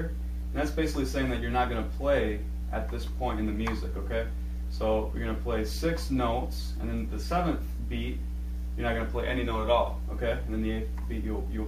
And that's basically saying that you're not going to play at this point in the music. Okay. So you're going to play six notes, and then the seventh beat, you're not going to play any note at all, okay? And then the eighth beat, you'll, you'll